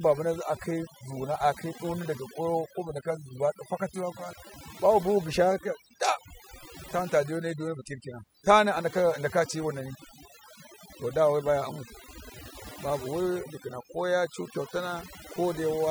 babunaʒi a khi ʒuna a khi ɗunu daga ƙuwayo wabu ndaka ʒhiba ɗi fakati wa ɗa ba wu ndaka ʒhiba ɗi fakati wa ɗa ba wu buwi wu gyishaya sai ya ɗa tap tani ta diyuni hyi duyuni bu kirkina tani a ndaka ghi ndaka ga ci wunani, to da we baya u'mau, babu wi u'njukhina ko ya cuu kyautana ko ya dai